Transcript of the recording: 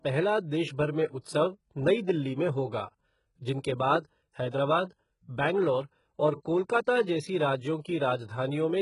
पहला देश भर में उत्सव नई दिल्ली में होगा, जिनके बाद हैदराबाद, बैंगलोर और कोलकाता जैसी राज्यों की राजधानियों में